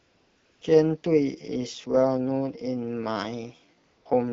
Jian Dui is well known in my